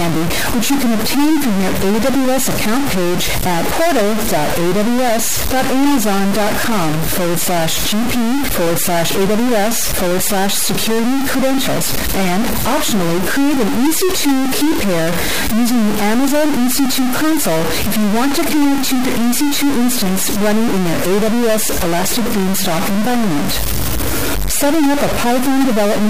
handy, which you can obtain from your AWS account page at portal.aws.amazon.com forward slash GP forward slash AWS forward slash security credentials. And optionally, create an EC2 key pair using the Amazon EC2 console if you want to connect to your EC2 instance running in your AWS Elastic Beanstalk environment. Setting up a Python development